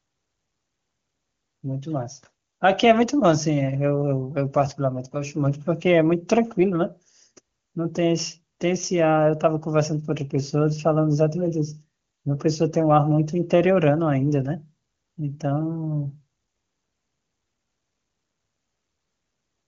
Muito massa. Aqui é muito bom, assim, é, eu, eu, eu particularmente gosto muito, porque é muito tranquilo, né? Não tem esse, tem esse ar, eu estava conversando com outras pessoas, falando exatamente isso. Uma pessoa tem um ar muito interiorano ainda, né? Então,